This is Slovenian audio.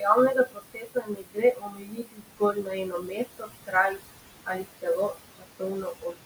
Ustvarjalnega procesa ne gre omejiti zgolj na eno mesto, kraj ali celo časovno